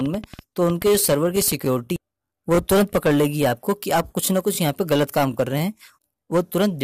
में तो उनके जो सर्वर की सिक्योरिटी वो तुरंत पकड़ लेगी आपको कि आप कुछ ना कुछ यहाँ पे गलत काम कर रहे हैं वो तुरंत